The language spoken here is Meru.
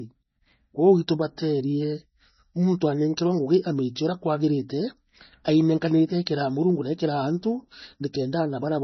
kwou itubatirie muuntu aanenkerwo nguagi amiite uria kuugirite ainenkanirie aikiraa Murungu na aikiraa antu ni kenda aana baria